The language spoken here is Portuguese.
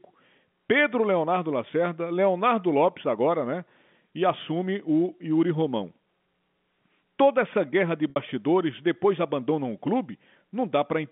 Pedro Leonardo Lacerda, Leonardo Lopes agora, né? E assume o Yuri Romão. Toda essa guerra de bastidores, depois abandonam o clube, não dá para